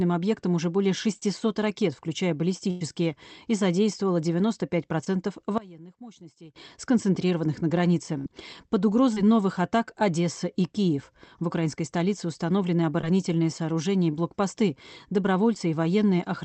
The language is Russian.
объектам уже более 600 ракет, включая баллистические, и задействовала 95% военных мощностей, сконцентрированных на границе. Под угрозой новых атак Одесса и Киев. В украинской столице установлены оборонительные сооружения и блокпосты. Добровольцы и военные